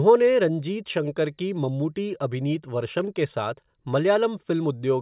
उन्होंने रंजीत शंकर की मम्मूटी अभिनीत वर्षम् के साथ मलयालम फ़िल्म उद्योग